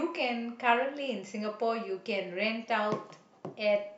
you can currently in Singapore you can rent out at